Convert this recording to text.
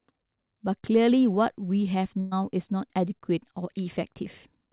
but clearly what we have now is not adequate or effective